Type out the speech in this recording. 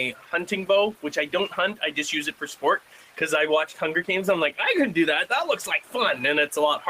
hunting bow, which I don't hunt, I just use it for sport. Cause I watched Hunger Games, I'm like, I could do that, that looks like fun. And it's a lot